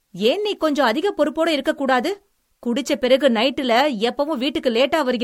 ஏன் நீ கொஞ்சம் அதிகப் பொறுப்போட இருக்கக்கூடாது? குடிச்ச பிறகு நைட்டுல எப்பவும் வீட்டுக்கு லேட்டா